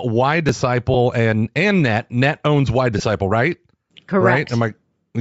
Y Disciple and and Net. Net owns Y Disciple, right? Correct. Right? Am I?